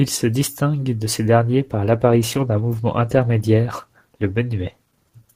Ils se distinguent de ces derniers par l'apparition d'un mouvement intermédiaire, le menuet.